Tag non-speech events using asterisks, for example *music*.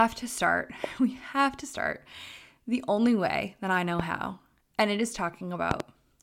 to start. *laughs* We have to start the only way that I know how, and it is talking about